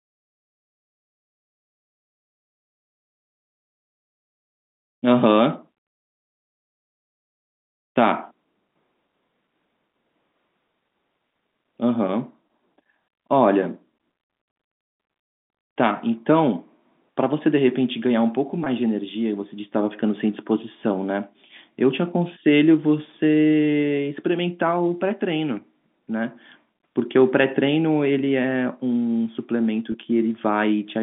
Aham, tá. Aham. Olha. Tá, então, para você de repente ganhar um pouco mais de energia, você disse que estava ficando sem disposição, né? Eu te aconselho você experimentar o pré-treino, né? Porque o pré-treino, ele é um suplemento que ele vai te